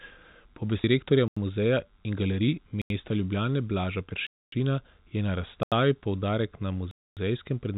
Po besedah direktorja Muzeja in galerij mesta Ljubljane Blaža Peršina je na razstavi poudarek na muzejskem